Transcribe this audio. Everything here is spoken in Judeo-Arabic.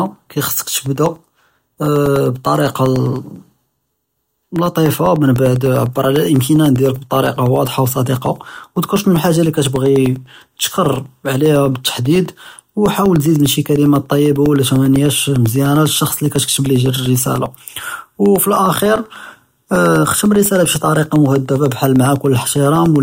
חאצכ תבּדא בטאריקה לטיפה, מבּעד עבּר עלא אלאמתנאן דיאלק בטאריקה ואצחה וצדיקּה, ודכּר שנו אלחאג'ה לי תבּע'י תשכּר עליהא בּלתחדיד, וחאוול תזיד שי כלאמת טיבה ומזיאנה לשח'ץ לי כתכתב ליה האד אלרסאלה, ופילאכּ'ר אכתם אלרסאלה בשי טאריקה מהדבּה בחאל מע כל אִחתראם